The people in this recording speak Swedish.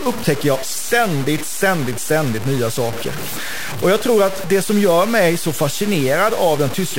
upptäcker jag ständigt, ständigt, ständigt nya saker. Och jag tror att det som gör mig så fascinerad av den tyska